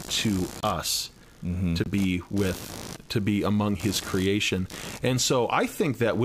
to us mm-hmm. to be with to be among His creation. And so I think that